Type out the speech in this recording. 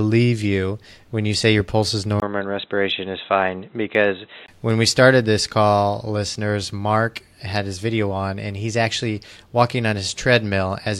believe you when you say your pulse is normal and respiration is fine because when we started this call, listeners, Mark had his video on and he's actually walking on his treadmill as